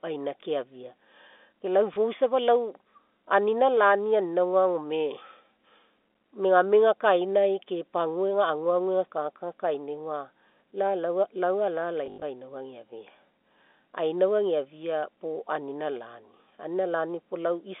aina keafia, ke lau ifou safa anina lani anina gome, megamega kainai ke pagua ega aguagu ega kagakaga kainai auga lau alalao alaifa ainau ageafia. Ainau ageafia puo anina lani, anina lani puo lau isa